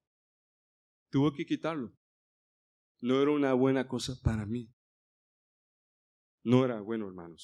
Tuve que quitarlo. No era una buena cosa para mí. No era bueno, hermanos.